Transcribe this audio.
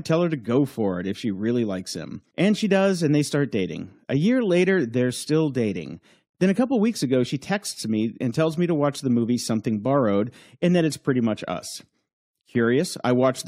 tell her to go for it if she really likes him. And she does, and they start dating. A year later, they're still dating. Then a couple weeks ago, she texts me and tells me to watch the movie Something Borrowed and that it's pretty much us. Curious, I watched the